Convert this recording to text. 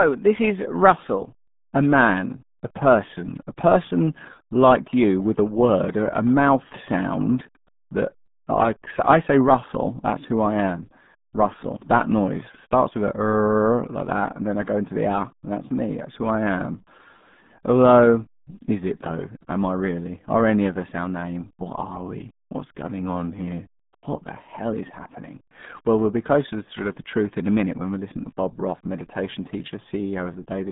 this is Russell, a man, a person, a person like you with a word, a, mouth sound that I, I say Russell, that's who I am. Russell, that noise starts with a r like that, and then I go into the r, ah, and that's me, that's who I am. Although, is it though? Am I really? Are any of us our name? What are we? What's going on here? What the hell is happening? Well, we'll be closer to sort of the truth in a minute when we listen to Bob Roth, meditation teacher, CEO of the David